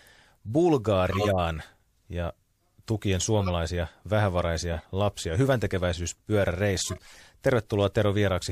Bulgaariaan ja tukien suomalaisia vähävaraisia lapsia. Hyvän tekeväisyys pyöräreissu. Tervetuloa Tero vieraksi